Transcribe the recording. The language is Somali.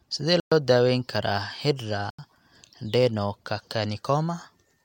Sidee loo daweyn karaa hidradenocarcinoma?